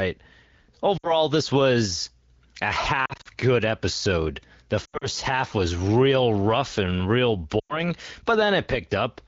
right. Overall, this was a half good episode. The first half was real rough and real boring, but then it picked up